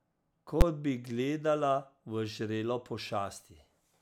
Kot bi gledala v žrelo pošasti.